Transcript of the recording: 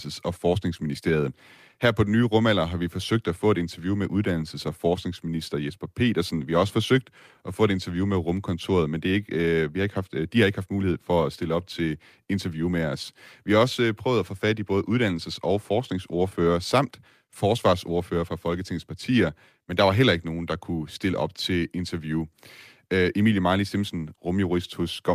og Forskningsministeriet. Her på den nye rumalder har vi forsøgt at få et interview med uddannelses- og forskningsminister Jesper Petersen. Vi har også forsøgt at få et interview med rumkontoret, men det er ikke, øh, vi har ikke haft, øh, de har ikke haft mulighed for at stille op til interview med os. Vi har også øh, prøvet at få fat i både uddannelses- og forskningsordfører samt forsvarsordfører fra Folketingets partier, men der var heller ikke nogen, der kunne stille op til interview øh, Emilie Marley Simpson, rumjurist hos Gom